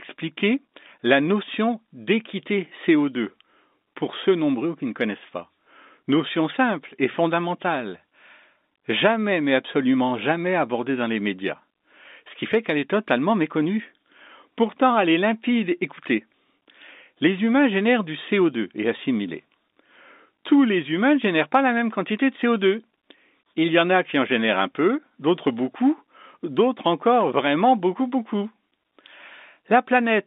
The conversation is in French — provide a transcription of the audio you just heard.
la notion d'équité CO2 pour ceux nombreux qui ne connaissent pas. Notion simple et fondamentale. Jamais, mais absolument jamais abordée dans les médias. Ce qui fait qu'elle est totalement méconnue. Pourtant, elle est limpide, écoutez. Les humains génèrent du CO2 et assimilé. Tous les humains ne génèrent pas la même quantité de CO2. Il y en a qui en génèrent un peu, d'autres beaucoup, d'autres encore vraiment beaucoup beaucoup. La planète,